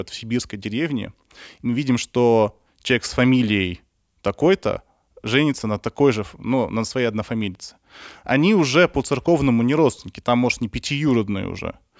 в сибирской деревне, и мы видим, что человек с фамилией такой-то женится на такой же, ну, на своей однофамилице. Они уже по церковному не родственники, там, может, не пятиюродные уже.